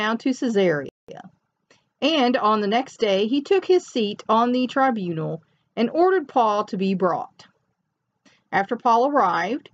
to Caesarea. And on the next day he took his seat on the tribunal and ordered Paul to be brought. After Paul arrived,